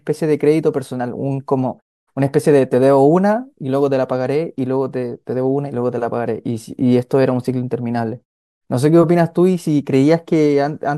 especie de crédito personal, un, como una especie de te debo una y luego te la pagaré y luego te, te debo una y luego te la pagaré. Y, si- y esto era un ciclo interminable. No sé qué opinas tú y si creías que an-